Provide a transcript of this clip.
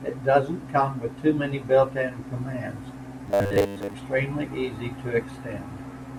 It doesn't come with too many built-in commands, but it's extremely easy to extend.